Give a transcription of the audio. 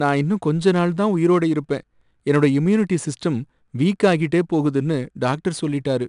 நான் இன்னும் கொஞ்ச நாள் தான் உயிரோட இருப்பேன், என்னோட இம்யூனிட்டி சிஸ்டம் வீக் ஆகிட்டே போகுதுன்னு டாக்டர் சொல்லிட்டாரு.